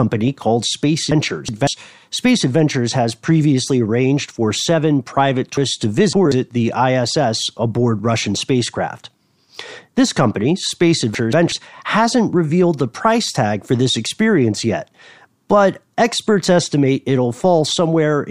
company called Space Adventures. Space Adventures has previously arranged for seven private tourists to visit the ISS aboard Russian spacecraft. This company, Space Adventures, hasn't revealed the price tag for this experience yet, but experts estimate it'll fall somewhere